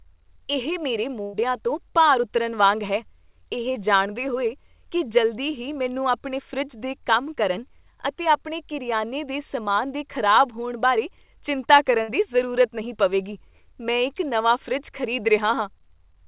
ਇਹ ਮੇਰੇ ਮੋਢਿਆਂ ਤੋਂ ਭਾਰ ਉਤਰਨ ਵਾਂਗ ਹੈ, ਇਹ ਜਾਣਦੇ ਹੋਏ ਕੀ ਜਲਦੀ ਹੀ ਮੈਨੂੰ ਆਪਣੇ ਫਰਿੱਜ ਦੇ ਕੰਮ ਕਰਨ ਅਤੇ ਆਪਣੇ ਕਰਿਆਨੇ ਦੇ ਸਮਾਨ ਦੇ ਖ਼ਰਾਬ ਹੋਣ ਬਾਰੇ ਚਿੰਤਾ ਕਰਨ ਦੀ ਜ਼ਰੂਰਤ ਨਹੀਂ ਪਵੇਗੀ। ਮੈਂ ਇੱਕ ਨਵਾਂ ਫਰਿੱਜ ਖ਼ਰੀਦ ਰਿਹਾ ਹਾਂ।